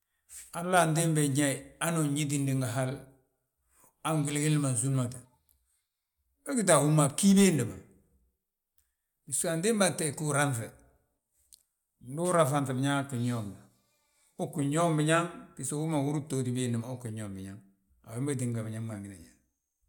Halla antimbi nyaayi hanu uñíti ndi ngi hal, han gwili gilli ma nsúmnate. We gíta a hú ma a bgí biindi ma, bisgo antimba teeg gú uranŧe. Ndu uraŧaŧ, biñaŋ ggi ñoomna, uu ggin ñoom binaŋ, baso hú ma uhúri btooti biindi ma uu ggi ñoom biñaŋ a hú ma tinga biñaŋ ma ngi na ñin.